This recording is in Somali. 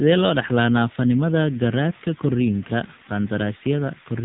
Sidee loo dhaxlaa naafanimada garaadka korriinka qandaraasyada